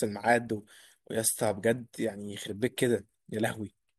الميعاد و... ويا اسطى بجد يعني يخرب بيك كده يا لهوي